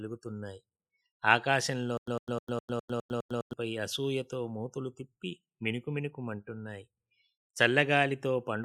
వెలుగుతున్నాయి ఆకాశంలో కాంతిపై అసూయతో మూతులు తిప్పి మినుకుమినుకుమంటున్నాయి చల్లగాలితో